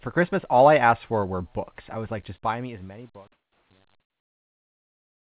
for Christmas all I asked for were books. I was like, just buy me as many books as you can. I want to read a lot. Uh, I